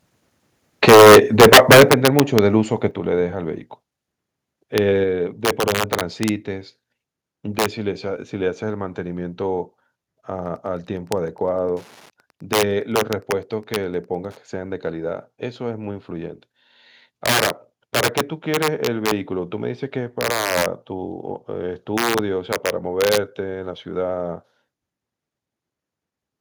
que de- va va a depender mucho del uso que tú le des al vehículo, eh, de por dónde transites, de si le, sa- si le haces el mantenimiento a- al tiempo adecuado, de los repuestos que le pongas que sean de calidad. Eso es muy influyente. Ahora, ¿para qué tú quieres el vehículo? Tú me dices que es para tu eh, estudio, o sea, para moverte en la ciudad.